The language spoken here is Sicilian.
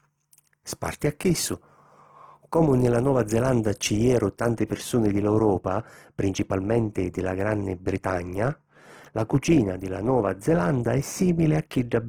Sparti a chissu, comu nni la Nova Zelanda ci jeru tanti pirsuni di l’Europa, principalmenti di la Granni Britagna, la cucina di la Nova Zelanda è simili a chidda